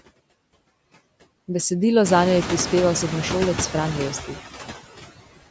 Besedilo zanjo je prispeval sedmošolec Fran Levstik.